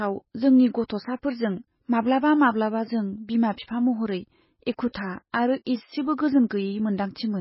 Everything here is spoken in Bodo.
जोंनि गथ'साफोरजों, माब्लाबा माब्लाबा जों बिमा बिफा महरै एखुथा आरो इसेबो गोजोनगैयै मोन्दांथि